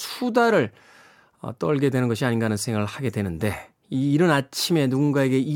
수다를 어, 떨게 되는 것이 아닌가 하는 생각을 하게 되는데 이 이른 아침에 누군가에게